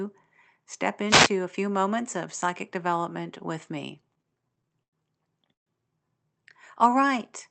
step into a few moments of psychic development with me. All right,